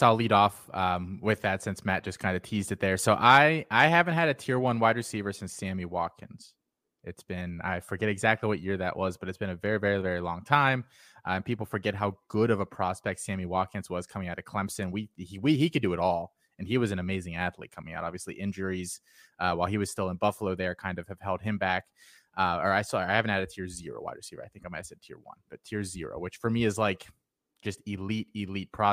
I'll lead off um, with that since Matt just kind of teased it there. So I I haven't had a tier one wide receiver since Sammy Watkins. It's been I forget exactly what year that was, but it's been a very very very long time. Uh, people forget how good of a prospect Sammy Watkins was coming out of Clemson. We he we, he could do it all and he was an amazing athlete coming out. Obviously, injuries uh, while he was still in Buffalo there kind of have held him back uh, or I saw I haven't had a tier zero wide receiver. I think I might have said tier one, but tier zero, which for me is like just elite, elite